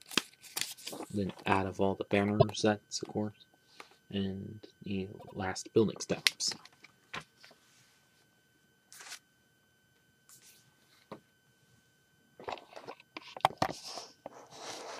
then out of all the banner sets, of course, and the last building steps.